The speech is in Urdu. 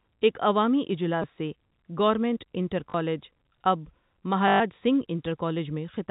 ایک عوامی اجلاس سے گورنمینٹ انٹر کالج اب مہاراج سنگھ انٹر کالج میں خطاب